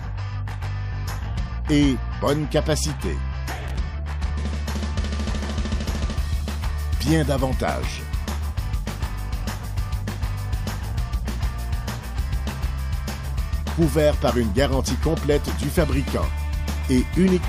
et bonne capacité. Bien davantage. Couvert par une garantie complète du fabricant et uniquement